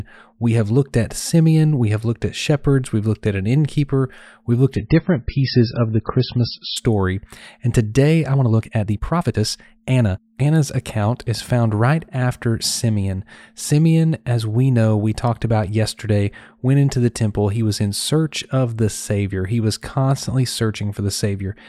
we have looked at Simeon, we have looked at shepherds, we've looked at an innkeeper, we've looked at different pieces of the Christmas story. And today, I want to look at the prophetess. Anna Anna's account is found right after Simeon. Simeon, as we know, we talked about yesterday, went into the temple. He was in search of the Savior. He was constantly searching for the Savior.